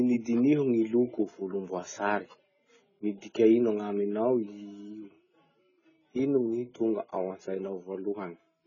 Dinidiniho gny loko volomboasary. Midika ino gn'aminao io? Ino gny tonga ao antsainoao voalohany.